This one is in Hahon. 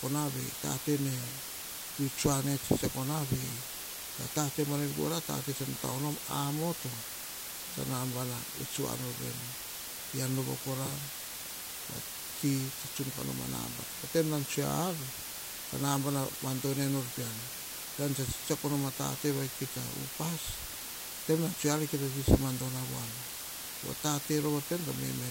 na vei, tate ne vui tsuane tsetsako na vei. Tate buanavi kora, tate tsan tatao nom. Ainoto tsa nabana vets voa nor veni. Ean rova kora tsa tsun amoto ka nom a nabana. Po taim non tsoe ar. Ka nabana mado no er pean-pean tsa tsetsko a tate va kita upas. Taim nan tsoe ar kita ti tsa madono a voan. Po va tate rova pean, to meme